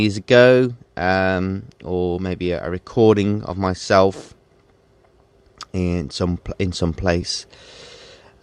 years ago, um, or maybe a, a, recording of myself in some in some place.